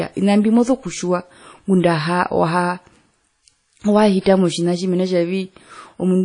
ovina mbi moso kutjiwa ngunda oha ohaa ohahita motjinatji mena kutjavii omundu